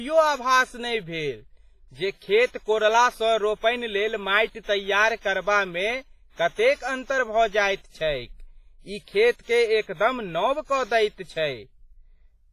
आभास नहि भेल जे खेत कोरलासँ रोपनि लेल माटि तैयार करबामे कतेक अन्तर भऽ जायत छैक। ई खेतकेँ एकदम नव कऽ दैत छै!